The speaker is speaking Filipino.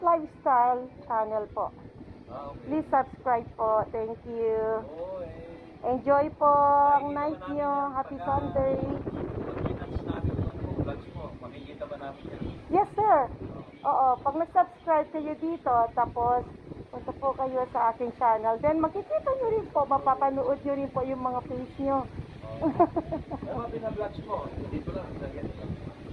Lifestyle Channel po. Ah, okay. Please subscribe po. Thank you. Oh, eh. Enjoy po ang night nyo. Happy pag, ah, Sunday. Yes sir. Oo, pag nag-subscribe kayo dito, tapos Punta po kayo sa aking channel. Then makikita nyo rin po, mapapanood nyo rin po yung mga face nyo. Oh.